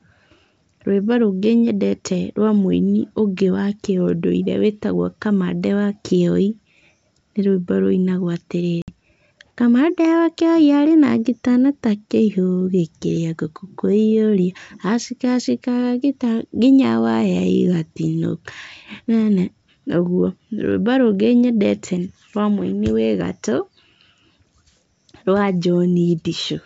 rwĩmbo rũngĩ nyendete rwa mũini ũngĩ wa kĩũndũire wĩtagwo Kamande wa Kĩoi nĩ rũimbo rũinagwo atĩrĩrĩ, Kamande wa Kĩoi arĩ na ngita no ta kĩihũ gĩkĩrĩa ngũkũ, kwĩiyũria acikacikaga ngita nginya waya igatinũka nene nene, ũguo. Rũimbo rũngĩ nyendete rwa mũini wĩ gatũ rwa John Ndichu,